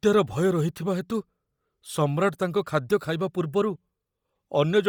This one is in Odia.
ଭୟ ରହିଥିବା ହେତୁ ସମ୍ରାଟ ତାଙ୍କ ଖାଦ୍ୟ ଖାଇବା ପୂର୍ବରୁ ଅନ୍ୟ